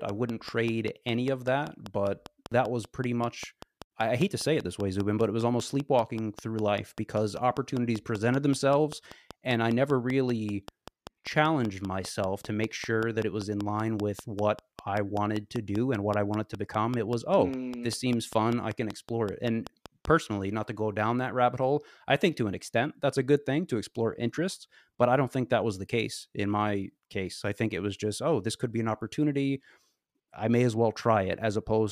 I wouldn't trade any of that, but that was pretty much, I hate to say it this way, Zubin, but it was almost sleepwalking through life because opportunities presented themselves and I never really challenged myself to make sure that it was in line with what I wanted to do and what I wanted to become. It was, oh, mm. this seems fun. I can explore it. And personally, not to go down that rabbit hole, I think to an extent that's a good thing to explore interests, but I don't think that was the case in my case. I think it was just, oh, this could be an opportunity. I may as well try it, as opposed